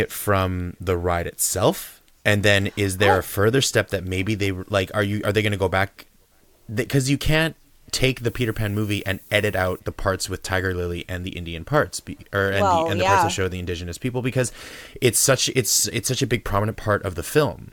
it from the ride itself? And then is there a oh. further step that maybe they like? Are you are they going to go back? Because you can't take the Peter Pan movie and edit out the parts with Tiger Lily and the Indian parts, be, or and well, the, and the parts that show the indigenous people because it's such it's it's such a big prominent part of the film